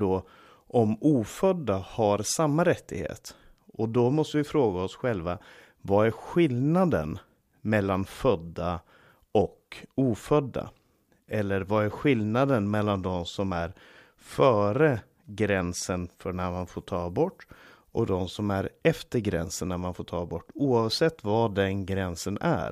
då om ofödda har samma rättighet. Och då måste vi fråga oss själva, vad är skillnaden mellan födda och ofödda? Eller vad är skillnaden mellan de som är före gränsen för när man får ta abort och de som är efter gränsen när man får ta abort, oavsett vad den gränsen är.